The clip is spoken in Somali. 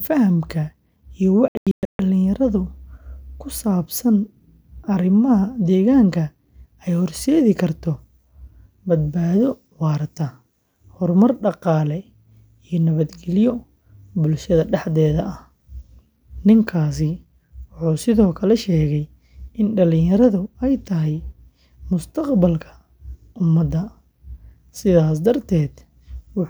fahamka iyo wacyiga dhalinyarada ku saabsan arrimaha deegaanka ay horseedi karto badbaado waarta, horumar dhaqaale, iyo nabadgelyo bulshada dhexdeeda ah. Ninkaasi wuxuu sidoo kale sheegay in dhalinyaradu ay tahay mustaqbalka ummadda, sidaas darteed.